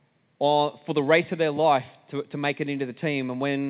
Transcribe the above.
for the race of their life to, to make it into the team. And when